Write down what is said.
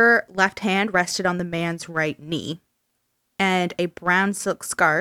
left hand rested on the man's right knee and a brown silk scarf